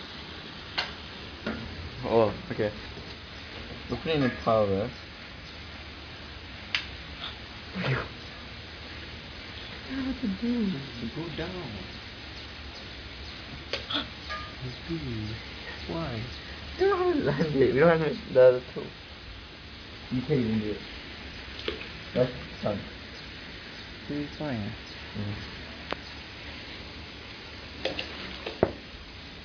oh, okay. We're putting in the powder. What do you have to do? Go down his Why? We don't have live We don't have the other two. You can't even do it. That's fine. See, it's fine. Mm -hmm.